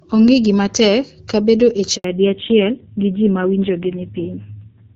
Onge gimatek ka bedo e chadi achiel gi ji ma winjogi ni piny.